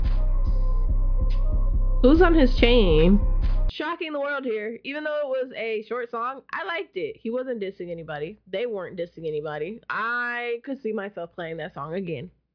Who's on his chain? Shocking the world here. Even though it was a short song, I liked it. He wasn't dissing anybody. They weren't dissing anybody. I could see myself playing that song again.